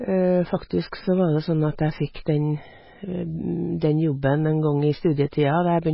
Faktisk så var det sånn at jeg fikk den den jobben en gang i studietida da jeg